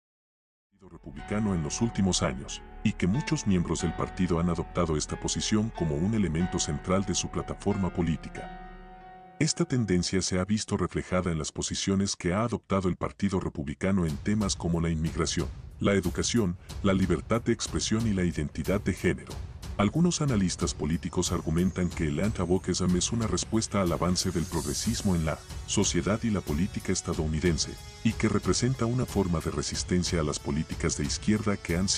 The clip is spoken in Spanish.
en el Partido Republicano en los últimos años, y que muchos miembros del partido han adoptado esta posición como un elemento central de su plataforma política. Esta tendencia se ha visto reflejada en las posiciones que ha adoptado el Partido Republicano en temas como la inmigración, la educación, la libertad de expresión y la identidad de género. Algunos analistas políticos argumentan que el anti es una respuesta al avance del progresismo en la sociedad y la política estadounidense, y que representa una forma de resistencia a las políticas de izquierda que han